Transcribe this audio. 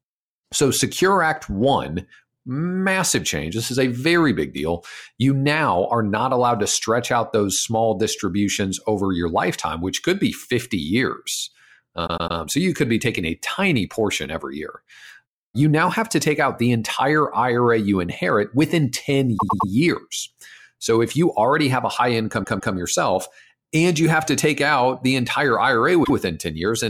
So, Secure Act 1 massive change. This is a very big deal. You now are not allowed to stretch out those small distributions over your lifetime, which could be 50 years. Um, so you could be taking a tiny portion every year you now have to take out the entire IRA you inherit within 10 years. So if you already have a high income yourself and you have to take out the entire IRA within 10 years. And